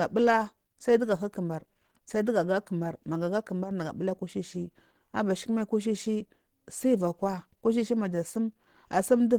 bula saldugu ahuri kumar salduju ga kumar magu ga kumar nag utu kushishi abashikumal kusheshe sunikwa kusheshe maja sum asumduviyi